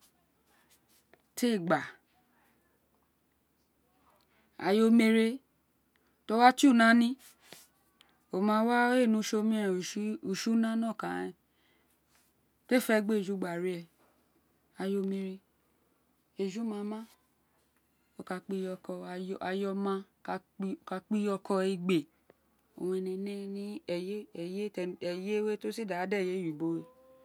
tí éé gba a ya omere ti o wa tí una ni o ma wa we éè ní utse omiren utse una nó kan ren tí éè fé gí eju gba ri éè aya omere eju ma ma oka kpe iyọkọ aya ọkọ o ka kpi iyọkọ igbe owun énè né ní eye tí o si dà eyewe oyibo